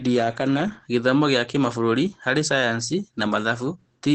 ya kana gĩthomo gĩa kĩmabũrũri harĩ Sayansi na mathabu